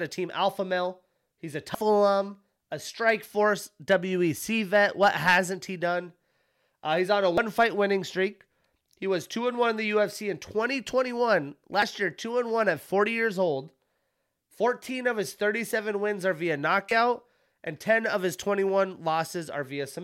a team Alpha Male. He's a TUF alum, a Strikeforce WEC vet. What hasn't he done? Uh, he's on a one fight winning streak. He was two and one in the UFC in 2021. Last year, two and one at 40 years old. 14 of his 37 wins are via knockout, and 10 of his 21 losses are via